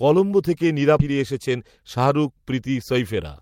কলম্বো থেকে নিরাপদে ফিরে এসেছেন, শাহরুখ, প্রীতি, সইফেরা